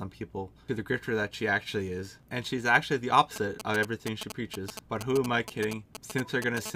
some people to the grifter that she actually is. And she's actually the opposite of everything she preaches. But who am I kidding? Simps are gonna